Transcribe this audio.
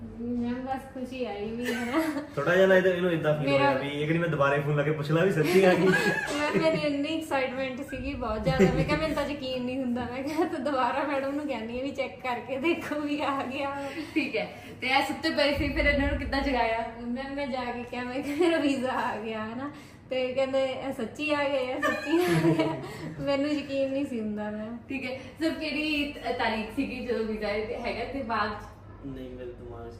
ਆਈ ਵੀ ਹੈ ਥੋੜਾ ਜਿਹਾ ਨਾ ਇਹਨੂੰ ਇਦਾਂ ਫੀਲ ਹੋਇਆ ਵੀ ਇਹ ਕਿ ਨਹੀਂ ਮੈਂ ਦੁਬਾਰੇ ਫੋਨ ਲਾ ਕੇ ਪੁੱਛ ਲਾ ਵੀ ਸੱਚੀ ਆ ਗਈ ਮੈਂ ਮੇਰੀ ਇੰਨੀ ਐਕਸਾਈਟਮੈਂਟ ਸੀਗੀ ਬਹੁਤ ਜ਼ਿਆਦਾ ਮੈਂ ਕਿਹਾ ਮੈਨੂੰ ਤਾਂ ਯਕੀਨ ਨਹੀਂ ਹੁੰਦਾ ਮੈਂ ਕਿਹਾ ਤਾਂ ਦੁਬਾਰਾ ਮੈਡਮ ਨੂੰ ਕਹਿੰਦੀ ਆ ਵੀ ਚੈੱਕ ਕਰਕੇ ਦੇਖੋ ਵੀ ਆ ਗਿਆ ਠੀਕ ਹੈ ਤੇ ਐ ਸੁੱਤੇ ਪਏ ਸੀ ਫਿਰ ਇਹਨਾਂ ਨੂੰ ਕਿੱਦਾਂ ਜਗਾਇਆ ਮੈਂ ਮੈਂ ਜਾ ਕੇ ਕਿਹਾ ਮੈਂ ਕਿਹਾ ਮੇਰਾ ਵੀਜ਼ਾ ਆ ਗਿਆ ਹੈ ਨਾ ਤੇ ਕਹਿੰਦੇ ਇਹ ਸੱਚੀ ਆ ਗਏ ਐ ਸੱਚੀ ਆ ਮੈਨੂੰ ਯਕੀਨ ਨਹੀਂ ਸੀ ਹੁੰਦਾ ਮੈਂ ਠੀਕ ਹੈ ਸਰ ਕਿਹੜੀ ਤਾਰੀਖ ਸੀਗੀ ਜਦੋਂ ਵੀਜ਼ਾ ਹੈਗਾ ਤੇ ਬਾਅਦ नहीं मेरे दिमाग से